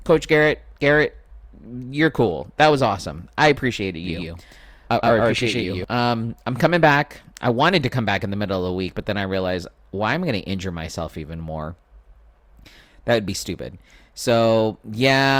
Coach Garrett. Garrett, you're cool. That was awesome. I appreciated you. Uh, or appreciate you. Um, I'm coming back. I wanted to come back in the middle of the week, but then I realized why am I going to injure myself even more? That would be stupid. So, yeah,